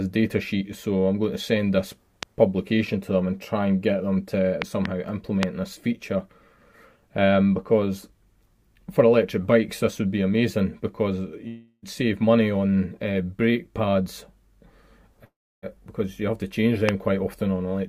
data sheet, so I'm going to send this publication to them and try and get them to somehow implement this feature um, because for electric bikes this would be amazing because you, save money on uh, brake pads because you have to change them quite often on electric